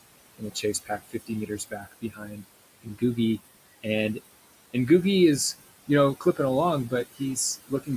in a chase pack, 50 meters back behind Ngugi. And and Googie is, you know, clipping along, but he's looking